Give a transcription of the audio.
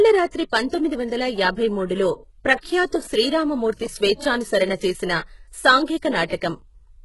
కాళరాత్రి పంతొమ్మిది వందల యాభై మూడులో ప్రఖ్యాతు శ్రీరామమూర్తి స్వేఛానుసరణ చేసిన సాంఘీక నాటకం.